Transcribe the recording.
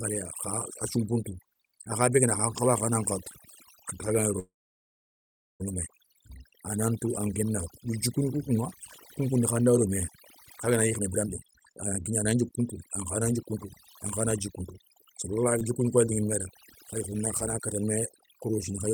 yakharéya kha a soumpou ntou a kha bé guéni a khan nkhawa a nan kha ntou kha gana gni rono mé, a nantou an kha na tou, yo djikouni kounkou ŋa, kounkoun dé khanda ro méyani, khagana yékhi mé biranbé, aranta gnana ana ndjikou ntou, ankhana djikou ntou, séli djikouni kou ga liŋa mé da. Khana kata mé korossini kha